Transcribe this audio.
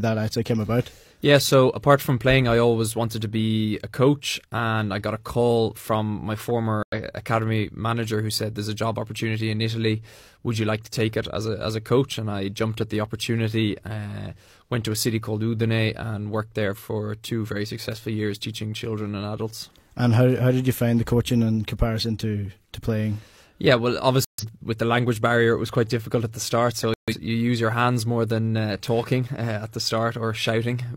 that actually came about? Yeah, so apart from playing, I always wanted to be a coach, and I got a call from my former uh, academy manager who said there's a job opportunity in Italy. Would you like to take it as a as a coach? And I jumped at the opportunity. Uh, went to a city called Udine and worked there for two very successful years teaching children and adults. And how how did you find the coaching in comparison to to playing? Yeah, well, obviously with the language barrier, it was quite difficult at the start. So you use your hands more than uh, talking uh, at the start or shouting,